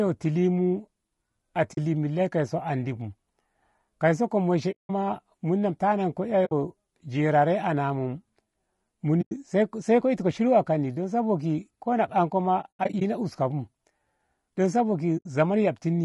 eiyo tilinmu a tilik milla kaiso andibu kaiso ko moishe ma muni na mu tananko ei yo jerare ana mu muni sai ko itko shiru kanni don sabok ko ka anko ma a ina uska bu don sabok zaman yaɓti ni.